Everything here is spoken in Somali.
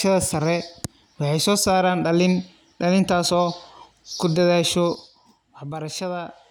sare waxay sosaran dalin, dalintas oo kudadasho waxbarasha